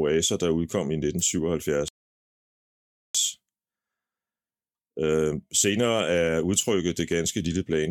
oaser, der udkom i 1977. Øh, senere er udtrykket Det ganske lille band